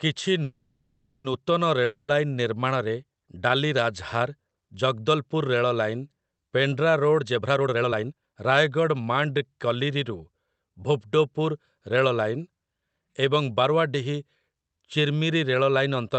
କିଛି ନୂତନ ରେଳ ଲାଇନ ନିର୍ମାଣରେ ଡାଲୀ ରାଜ୍‌ହାର୍‌, ଜଗଦଲ୍‌ପୁର ରେଳ line, Pendra road Gevra road ରେଳ ଲାଇନ, ରାୟଗଡ଼୍ ମାଣ୍ଡ୍ କଲିରିରୁ ଭୁପ୍‌ଡ଼ୋପୁର ରେଳ ଲାଇନ ଏବଂ ବାରୱାଡିହି ଚିର୍ମିରୀ ରେଳ ଲାଇନ